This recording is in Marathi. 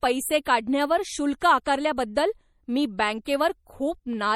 पैसे काढण्यावर शुल्क आकारल्याबद्दल मी बँकेवर खूप